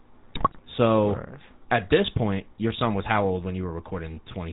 So Word. at this point, your son was how old when you were recording 23?